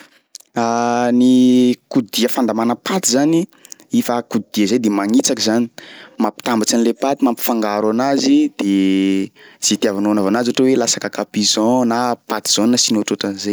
Ny kodia fandamàna paty zany, i fa kodia zay de magnitsaky zany, mampitambaty an'le paty mampifangaro anazy de zay itiavanao anaovana azy, ohatry hoe lasa cacapigeon na paty jaune sy ny ohatraohatran'izay.